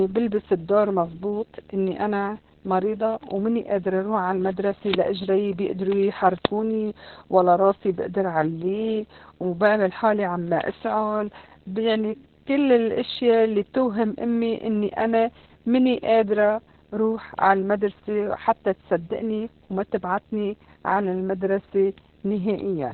بلبس الدّور مزبوط إنّي أنا مريضة ومنّي ئادرة روح عالمدرسة لا إجريّة بيئدرو يحركوني ولا راسي بئدر علّي وبعمل حالي عمّا إسعُل يعني كل الأشيا يلّي بتوهِم أمّي إنّي أنا مِاني ئادرة روح عالمدرسة حتّى تصدّئني وما تبعتني على المدرسة نِهائيّاً.